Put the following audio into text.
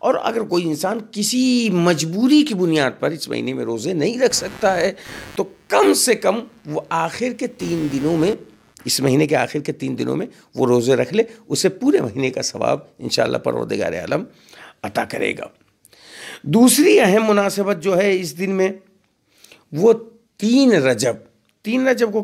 اور اگر کوئی انسان کسی مجبوری کی بنیاد پر اس مہینے میں روزے نہیں رکھ سکتا ہے تو کم سے کم وہ آخر کے تین دنوں میں اس مہینے کے آخر کے تین دنوں میں وہ روزے رکھ لے اسے پورے مہینے کا ثواب انشاءاللہ پروردگار عالم عطا کرے گا دوسری اہم مناسبت جو ہے اس دن میں وہ تین رجب تین رجب کو